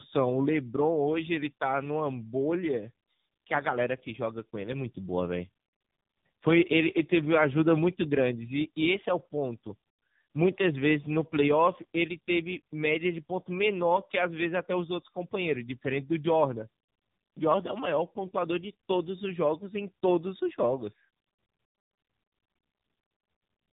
O LeBron hoje ele tá numa bolha que a galera que joga com ele é muito boa, velho. Foi, ele, ele teve uma ajuda muito grande. E, e esse é o ponto. Muitas vezes no playoff, ele teve média de ponto menor que às vezes até os outros companheiros, diferente do Jordan. Jordan é o maior pontuador de todos os jogos em todos os jogos.